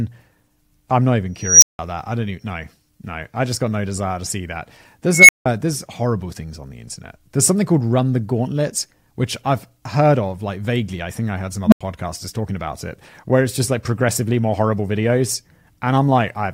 I'm not even about that. I don't even know. No, I just got no desire to see that. There's uh there's horrible things on the internet. There's something called Run the Gauntlet, which I've heard of like vaguely. I think I heard some podcasters talking about it, where it's just like progressively more horrible videos. And I'm like, I've